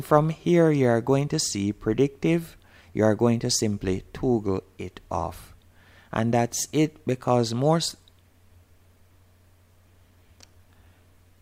from here you are going to see predictive you are going to simply toggle it off and that's it because most